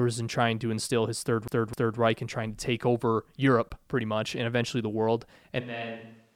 was in trying to instill his Third Reich and trying to take over Europe pretty much, and eventually the world, and then. Japan